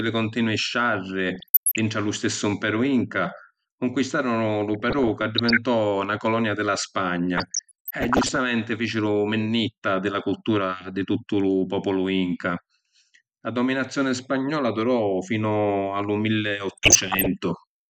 li continui sciarri dintra lu stissu imperu Inca, cunquistarinu lu Perù c’addivintò na colonia di la Spagna e giustamenti ficiru minnitta di la cultura di tuttu lu populu Inca. La dominazioni spagnola durò finu a lu milliottocentu.